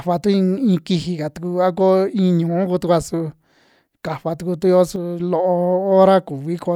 kafatu iin ii kiji'ka tuku a koo iin ñu'u ku tukua su kafa tuku tuyoo su loo hora kuvi